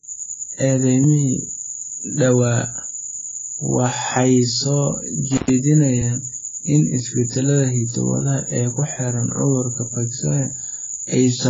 Cadeymihii dhawaa waxay soo jeedinayaan in isbeddellada hiddo-wadaha ee ku xiran cudurka Parkinson ay